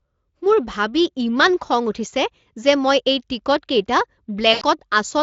মোৰ ভাবি ইমান খং উঠিছে যে মই এই টিকটকেইটা ব্লেকত আচল